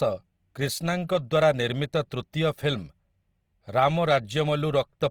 କ୍ରିଷ୍ଣାଙ୍କ ଦ୍ୱାରା ନିର୍ମିତ ତୃତୀୟ ଫିଲ୍ମ 'ରାମ ରାଜ୍ୟମଲୁ ରକ୍ତ